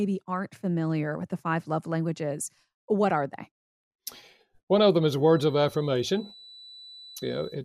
maybe aren't familiar with the five love languages, what are they? One of them is words of affirmation. You know, it's